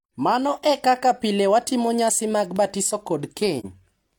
Mano e kaka pile watimo nyasi mag batiso kod keny...